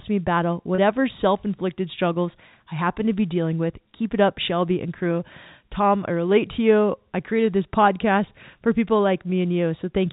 me battle whatever self inflicted struggles I happen to be dealing with. Keep it up, Shelby and crew. Tom, I relate to you. I created this podcast for people like me and you, so thank